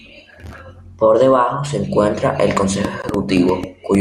Por debajo se encuentra el Consejo Ejecutivo, cuyo